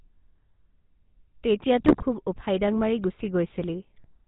তেতিয়াতো খুব ওফাইডাং মাৰি গুছি গৈছিলি